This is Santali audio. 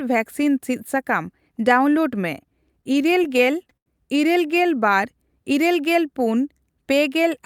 ᱣᱮᱠᱥᱤᱱ ᱥᱤᱫ ᱥᱟᱠᱟᱢ ᱰᱟᱣᱩᱱᱞᱳᱰ ᱢᱮ ᱤᱨᱟᱹᱞᱜᱮᱞ, ᱤᱨᱟᱹᱞᱜᱮᱞ ᱵᱟᱨ, ᱤᱨᱟᱹᱞᱜᱮᱞ ᱯᱩᱱ, ᱯᱮᱜᱮᱞ